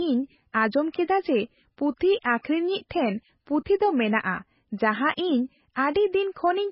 ᱤᱧ ᱟᱸᱡᱚᱢ ᱠᱮᱫᱟ ᱡᱮ ᱯᱩᱛᱷᱤ ᱟᱠᱷᱨᱤᱧᱼᱤᱡ ᱴᱷᱮᱱ ᱯᱩᱛᱷᱤ ᱫᱚ ᱢᱮᱱᱟᱜᱼᱟ ᱡᱟᱦᱟᱸ ᱤᱧ ᱟᱹᱰᱤ ᱫᱤᱱ ᱠᱷᱚᱱ ᱤᱧ